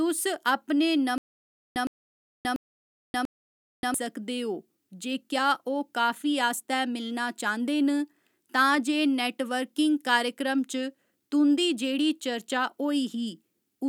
तुस अपने नमें सकदे ओ जे क्या ओह् काफी आस्तै मिलना चांह्दे न तां जे नेटवर्किंग कार्यक्रम च तुं'दी जेह्ड़ी चर्चा होई ही